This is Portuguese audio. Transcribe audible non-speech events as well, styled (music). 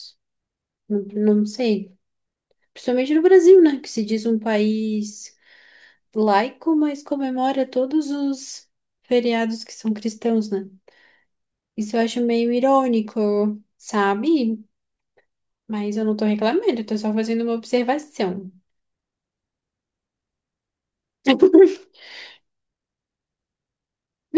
Não, não sei. Principalmente no Brasil, né? Que se diz um país laico, mas comemora todos os feriados que são cristãos, né? Isso eu acho meio irônico, sabe? Mas eu não tô reclamando, eu tô só fazendo uma observação. (laughs)